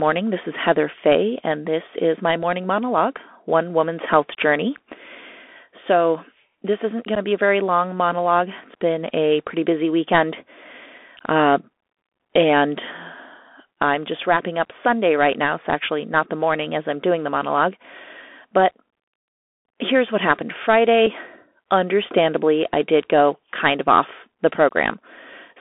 morning. This is Heather Fay, and this is my morning monologue One Woman's Health Journey. So, this isn't going to be a very long monologue. It's been a pretty busy weekend. Uh, and I'm just wrapping up Sunday right now. It's actually not the morning as I'm doing the monologue. But here's what happened Friday, understandably, I did go kind of off the program.